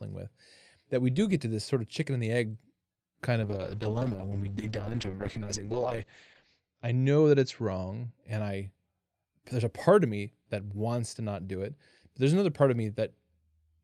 with, that we do get to this sort of chicken and the egg kind of a, a dilemma when we dig down into it, recognizing, well, I, I know that it's wrong and I, there's a part of me that wants to not do it. But there's another part of me that